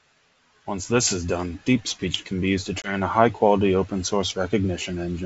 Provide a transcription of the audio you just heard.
Once this is done, DeepSpeech can be used to train a high-quality open source recognition engine.